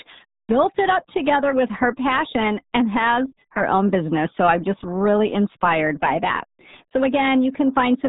built it up together with her passion and has her own business. So I'm just really inspired by that. So again, you can find